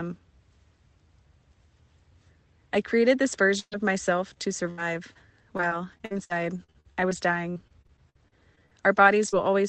I created this version of myself to survive, while inside I was dying. Our bodies will always